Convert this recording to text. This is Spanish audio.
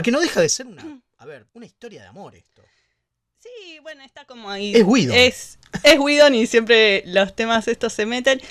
Porque no deja de ser una, a ver, una historia de amor esto. Sí, bueno, está como ahí. Es Guido. Es, es Whedon y siempre los temas estos se meten.